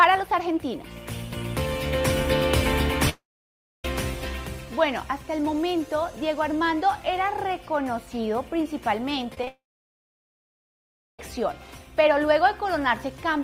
para los argentinos. Bueno, hasta el momento Diego Armando era reconocido principalmente selección, pero luego de coronarse